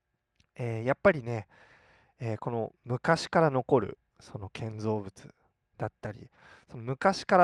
えー、やっぱりね、えー、この昔から残るその建造物だったりその昔から